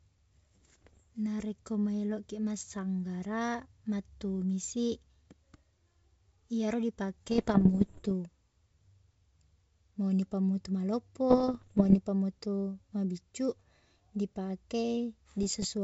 Narekko maelokki massanggara mattumisi iyaro dipake pamuttu mauni pamuttu maloppo mauni pamuttu mabiccu dipake